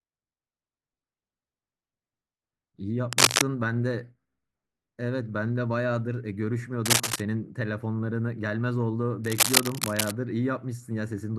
İyi yapmışsın. Ben de evet ben de bayağıdır e, görüşmüyorduk. Senin telefonlarını gelmez oldu. Bekliyordum. Bayağıdır İyi yapmışsın ya. Sesini